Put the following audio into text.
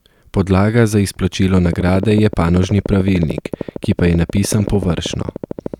Podlaga za izplačilo nagrade je panožni pravilnik, ki pa je napisan površno.